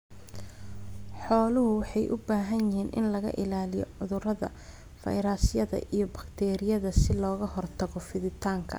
Xooluhu waxay u baahan yihiin in laga ilaaliyo cudurrada fayrasyada iyo bakteeriyada si looga hortago fiditaanka.